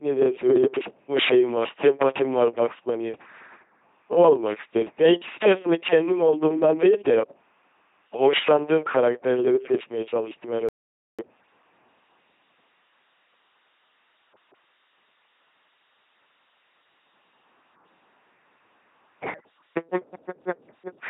Nedense öyle bir o şeyim var. Sempatim var Bugs Bunny'ye. O olmak isterim. Ben ikisi de aslında kendim olduğumdan değil de hoşlandığım karakterleri seçmeye çalıştım herhalde çok.